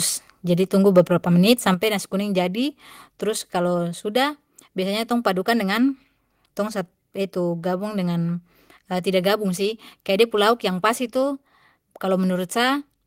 jadi tunggu beberapa menit sampe nasi kuning jadi trus kalo sudah biasa tong padukan dengan tong itu gabung dengan tidak gabung sih kaya de pu lauk yang pas itu kalo menurut sa